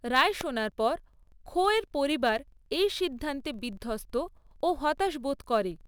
রায় শোনার পর, খোয়ের পরিবার এই সিদ্ধান্তে বিধ্বস্ত ও হতাশ বোধ করে।